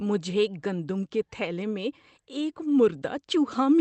مجھے گندم کے تھیلے میں ایک مردہ چوہا